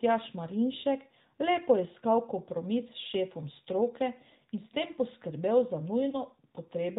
Matjaž Marinšek le poiskal kompromis s šefom stroke in s tem poskrbel za nujno potreben